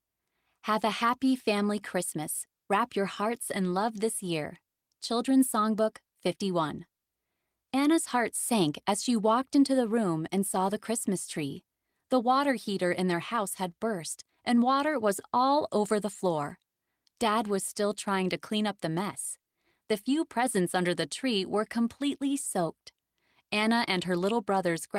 Have a happy family Christmas. Wrap your hearts in love this year. Children's Songbook 51. Anna's heart sank as she walked into the room and saw the Christmas tree. The water heater in their house had burst, and water was all over the floor. Dad was still trying to clean up the mess. The few presents under the tree were completely soaked. Anna and her little brothers